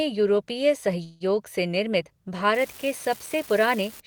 यूरोपीय सहयोग से निर्मित भारत के सबसे पुराने